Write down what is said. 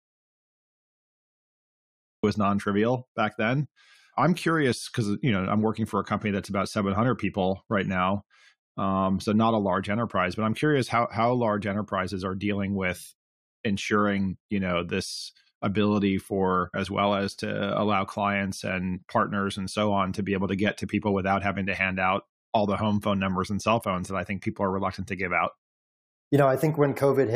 was non trivial back then. I'm curious because you know I'm working for a company that's about 700 people right now, um, so not a large enterprise. But I'm curious how how large enterprises are dealing with ensuring you know this ability for as well as to allow clients and partners and so on to be able to get to people without having to hand out all the home phone numbers and cell phones that I think people are reluctant to give out. You know, I think when COVID